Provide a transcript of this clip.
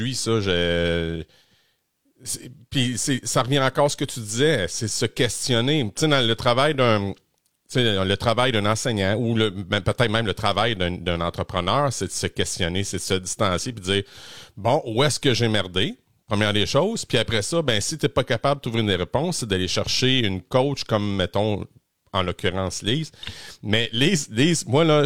ça. Puis ça revient encore à ce que tu disais, c'est se questionner. Tu sais, dans le travail d'un le travail d'un enseignant ou ben, peut-être même le travail d'un entrepreneur, c'est de se questionner, c'est de se distancier et de dire bon, où est-ce que j'ai merdé? Première des choses. Puis après ça, ben, si tu n'es pas capable d'ouvrir des réponses, c'est d'aller chercher une coach comme, mettons, en l'occurrence, Lise. Mais Lise, Lise moi, là,